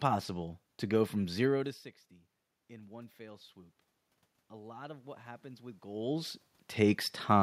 impossible to go from zero to 60 in one fail swoop. A lot of what happens with goals takes time.